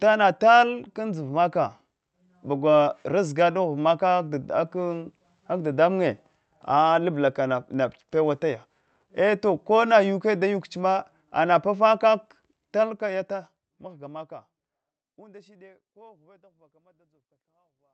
putana tal kana andsiva maka bagwana razikd gnau maka kag dadamunnye a lalaka natpawataya eto kona yuk da yuk chama hua papa kak tal ka yatta mgiga maka umkshide ko ghuve da ghuvka kama da dzovka thaha ghuva